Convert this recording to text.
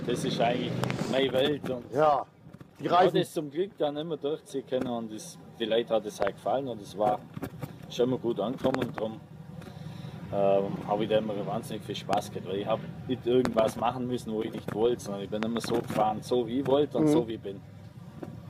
das ist eigentlich meine Welt. Und ja, die Reifen. Ich das zum Glück dann immer durchziehen können und das, die Leute hat es halt gefallen und es war schon mal gut angekommen und darum ähm, habe ich da immer wahnsinnig viel Spaß gehabt, weil ich habe nicht irgendwas machen müssen, wo ich nicht wollte, sondern ich bin immer so gefahren, so wie ich wollte und mhm. so wie ich bin